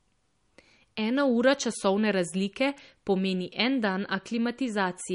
Ena ura časovne razlike pomeni en dan aklimatizacije.